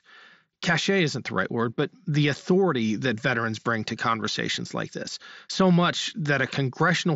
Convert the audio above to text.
cachet isn't the right word, but the authority that veterans bring to conversations like this. So much that a congressional